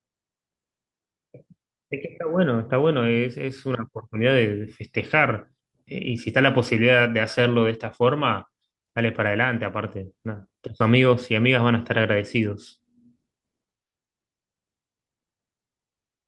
Es que está bueno, está bueno, es, es una oportunidad de, de festejar. Eh, Y si está la posibilidad de hacerlo de esta forma, dale para adelante, aparte. nada, Tus amigos y amigas van a estar agradecidos.